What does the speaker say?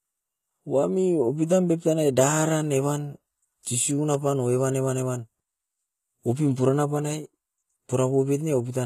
Wami opitan pep tanai daarann evan siisiun apan oiban, ne ban, ne ban opium puran apanai porapopit ne opitan